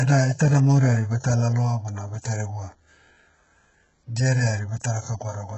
eda- itada mauri hari baita laloa bona baita regua. Diari hari baita raka goada goada